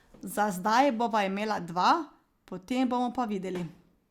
Za zdaj bova imela dva, potem bomo pa videli.